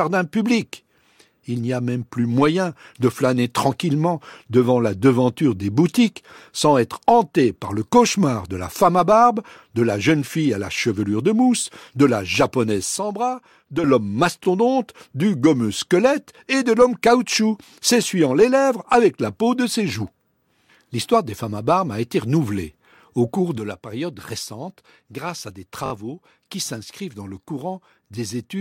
jardins publics. Il n'y a même plus moyen de flâner tranquillement devant la devanture des boutiques sans être hanté par le cauchemar de la femme à barbe, de la jeune fille à la chevelure de mousse, de la japonaise sans bras, de l'homme mastodonte, du gommeux squelette et de l'homme caoutchouc, s'essuyant les lèvres avec la peau de ses joues. L'histoire des femmes à barbe a été renouvelée au cours de la période récente grâce à des travaux qui s'inscrivent dans le courant des études